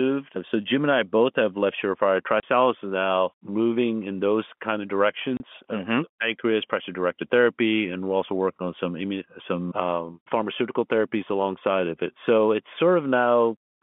moved. So Jim and I both have left Surefire. TriSalus is now moving in those kind of directions: uh, mm-hmm. uh, pancreas pressure directed therapy, and we're also working on some immu- some um, pharmaceutical therapies alongside of it. So it's sort of now